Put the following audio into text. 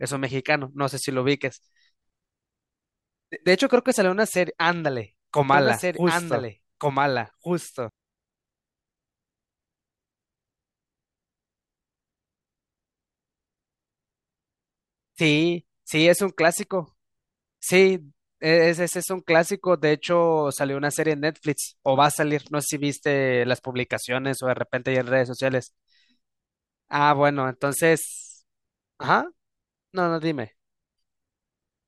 es un mexicano, no sé si lo ubiques. De, de hecho, creo que salió una serie, ándale, Comala, justo. Sí, sí, es un clásico, sí, ese es, es un clásico, de hecho, salió una serie en Netflix, o va a salir, no sé si viste las publicaciones o de repente ya en redes sociales. Ah, bueno, entonces, ajá, no, no, dime.